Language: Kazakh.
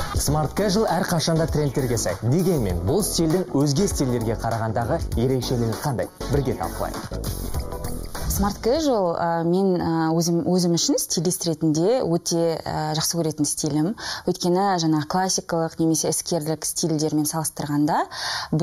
смарт кэжл әрқашанда трендтерге сай дегенмен бұл стильдің өзге стильдерге қарағандағы ерекшелігі қандай бірге талқылайық смарт casual э, мен э, өзім, өзім үшін стилист ретінде өте э, жақсы көретін стилім өйткені жаңа классикалық немесе іскерлік стильдермен салыстырғанда